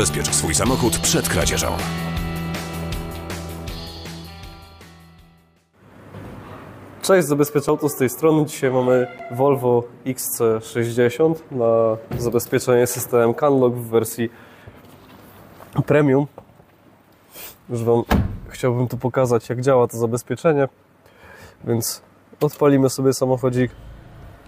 zabezpiecz swój samochód przed kradzieżą. Cześć, Zabezpiecz Auto z tej strony. Dzisiaj mamy Volvo XC60 na zabezpieczenie systemem CanLock w wersji premium. Już Wam chciałbym tu pokazać, jak działa to zabezpieczenie, więc odpalimy sobie samochodzik